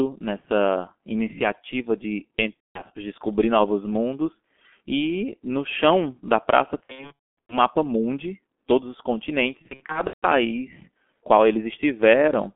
nessa iniciativa de, entre aspas, descobrir novos mundos. E no chão da praça tem o mapa mundi, todos os continentes, e cada país qual eles estiveram